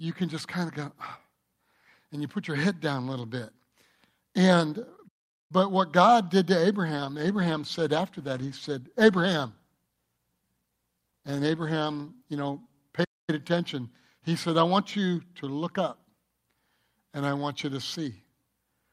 you can just kind of go, ah, and you put your head down a little bit. And but what God did to Abraham, Abraham said after that, he said, Abraham. And Abraham, you know, paid attention. He said, I want you to look up and I want you to see.